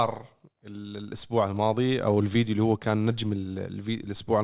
الاسبوع الماضي او الفيديو اللي هو كان نجم الاسبوع